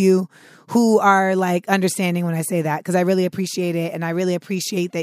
you who are like understanding when I say that, because I really appreciate it. And I really appreciate that